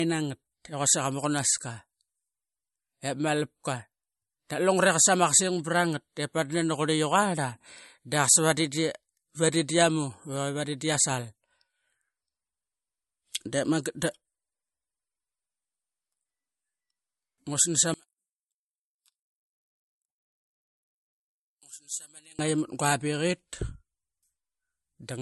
ngat dap kuasik ama qunaska ip ma malapka dap lungre ngasa ama brangat ip padi nani quringat quara de qasa vadedi yamu que vanlidia sal. Dep mangat da ngusans ama ningaqi mat gua beqit dangau